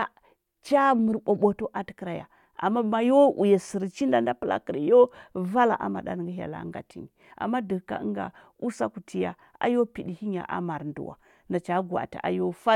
cha mɚrɚ ɓwaɓwatu atɚ kɚra ya ama ma yo uya sɚr chi nda nda pɚlakɚr yo vala amaɗa ni ngɚ hyella ngatinyi ama dɚhɚ ka ɚnga, usakutiya ayo piɗɚhi nya amar ndɚwa nacha gwa’ati ayo fari